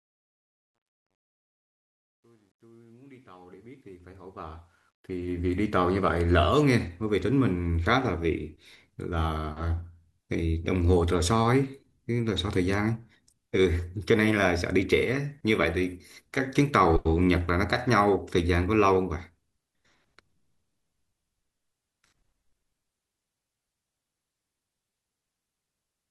Còn bên Nhật thì tôi thì tôi muốn đi tàu để biết thì phải hỏi bà. Thì vì đi tàu như vậy lỡ nghe, bởi vì tính mình khá là vì là thì đồng hồ tờ soi ấy, cái tờ soi thời gian ấy. Ừ, cho nên là sợ đi trễ. Như vậy thì các chuyến tàu Nhật là nó cách nhau thời gian có lâu không